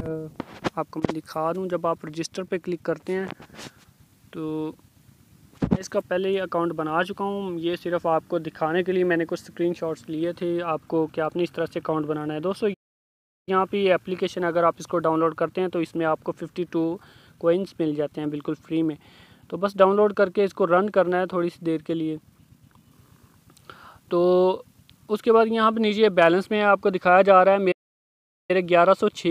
آپ کو میں دکھا دوں جب آپ رجسٹر پہ کلک کرتے ہیں تو میں اس کا پہلے ہی اکاؤنٹ بنا چکا ہوں یہ صرف آپ کو دکھانے کے لیے میں نے کچھ اسکرین شاٹس لیے تھے آپ کو کہ آپ نے اس طرح سے اکاؤنٹ بنانا ہے دوستو یہاں پہ یہ اپلیکیشن اگر آپ اس کو ڈاؤن لوڈ کرتے ہیں تو اس میں آپ کو ففٹی ٹو کوئنس مل جاتے ہیں بالکل فری میں تو بس ڈاؤن لوڈ کر کے اس کو رن کرنا ہے تھوڑی سی دیر کے لیے تو اس کے بعد یہاں پہ نیچے بیلنس میں آپ کو دکھایا جا رہا ہے میرے گیارہ سو